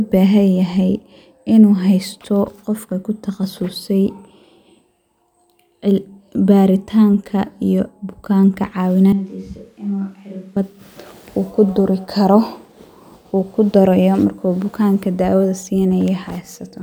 baahan yahay inuu haysto qofka ku takhasusay ,baritaanka iyo bukaanka cawinadiisa inuu cirbad uu ku duri karo ,uu ku durayo markuu bukaanka daawada sinayo.